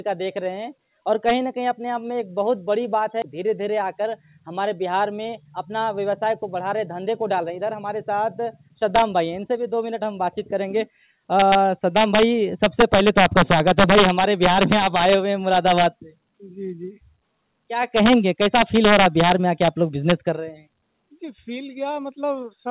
का देख रहे हैं और कहीं ना कहीं अपने आप में एक बहुत बड़ी बात है धीरे धीरे आकर हमारे बिहार में अपना व्यवसाय को बढ़ा रहे धंधे को डाल रहे हैं इधर हमारे साथ सद्दाम भाई हैं इनसे भी दो मिनट हम बातचीत करेंगे सद्दाम भाई सबसे पहले तो आपका स्वागत है भाई हमारे बिहार में आप आए हुए हैं मुरादाबाद से जी जी क्या कहेंगे कैसा फील हो रहा है बिहार में आके आप लोग बिजनेस कर रहे हैं जी फील क्या मतलब सब